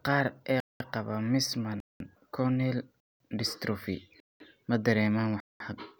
qaar ee qaba Meesman corneal dystrophy ma dareemaan wax